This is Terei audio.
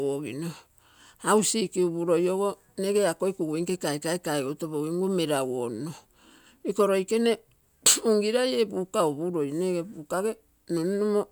meraguogino, hausiki upuloi ogo nege akoi kugui nke kaikai kaigo topogimgu melaguonno. Iko loikene ungilai e buka up uloi nne ege bukag numnumo